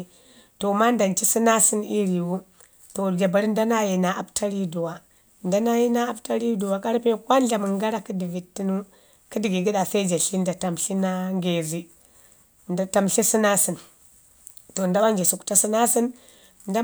To ma ndancu sənaasən ii riwu, to ja bari nda naaye naa apta riduwa nda naayi na apto riduwa karpe kwan dlamən gala kə dəviɗ tənu kə dəgigəɗa se nda tamtli naa ngezi, nda tamtli sənasən to nda ɓanji sukta sənasəni nda